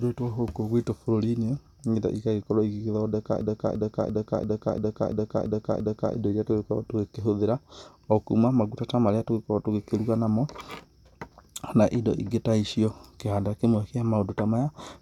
gũkũ gwitũ bũrũrinĩ, nĩgetha igagĩkorwo igĩthondeka indo irĩa tũngĩkorwo tũkĩhũthĩra okuma maguta tũngĩkorwo tũgĩkĩruga namo na indo ingĩ ta icio, kĩganda kĩmwe kĩa maũndũ ta maya